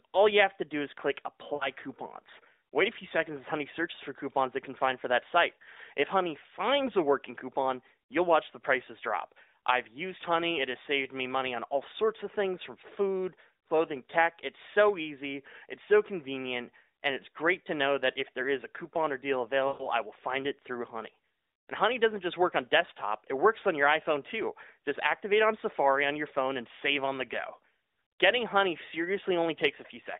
all you have to do is click Apply Coupons. Wait a few seconds as Honey searches for coupons that can find for that site. If Honey finds a working coupon, you'll watch the prices drop. I've used Honey, it has saved me money on all sorts of things from food, clothing, tech. It's so easy, it's so convenient, and it's great to know that if there is a coupon or deal available, I will find it through Honey. And Honey doesn't just work on desktop, it works on your iPhone too. Just activate on Safari on your phone and save on the go. Getting honey seriously only takes a few